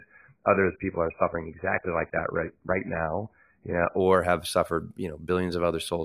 others people are suffering exactly like that right right now you know or have suffered you know billions of other souls